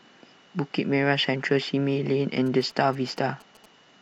Bukit Merah Central Simei Lane and the Star Vista